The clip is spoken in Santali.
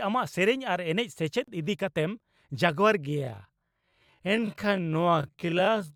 ᱟᱢᱟᱜ ᱥᱮᱹᱨᱮᱹᱧ ᱟᱨ ᱮᱱᱮᱪ ᱥᱮᱪᱮᱫ ᱤᱫᱤ ᱠᱟᱛᱮᱢ ᱡᱟᱜᱣᱟᱨ ᱜᱮᱭᱟ, ᱮᱱᱠᱷᱟᱱ ᱱᱚᱶᱟ ᱠᱞᱟᱥ